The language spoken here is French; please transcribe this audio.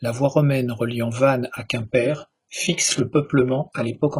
La voie romaine reliant Vannes à Quimper fixe le peuplement à l’époque